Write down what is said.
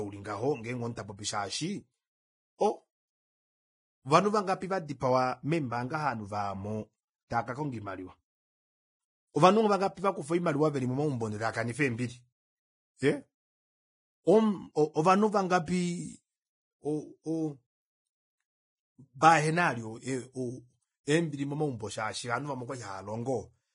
uli ngaho ngeenge omunhu tapopi shaashi ohh ovanhu vangapi vadipawa mee mbaanga ovanhu vayamo taakakonga oimaliwa ovanhu vangapi vakufa oimaliwa veli momaumbo ndee takanifa eembili yee omhh ovanhu vahangapi o- o- o pahena vali o- e- o eembili momaumbo shaashi ovanhu vamwe okwali havalongo